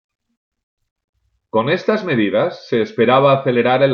Con estas medidas se esperaba acelerar el